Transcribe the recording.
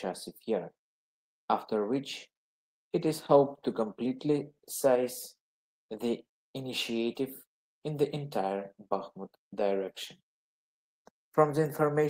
Chasiv Yar, after which it is hoped to completely seize the initiative in the entire Bakhmut direction. From the information